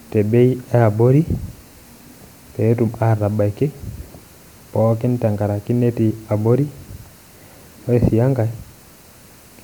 te bei eabori petum atabaiki pookin tenkaraki netii abori ore sii enkae